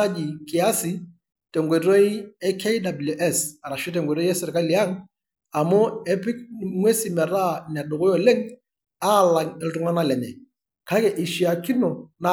kiasi tenkoitoi e KWS arashu tenkoitoi eserkali ang' amu epik ng'uesi metaa inedukuya oleng' aalang' iltung'anak lenye kake eishiakino